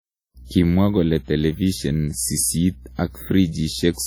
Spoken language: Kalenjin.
Kimwa kole televishen sisit ak frijishek